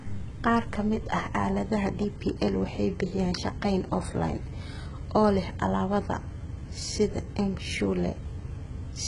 Qaar ka mid ah aaladaha DPL waxay bixiyaan shaqeyn offline, oo leh alaabada sida M-Shule,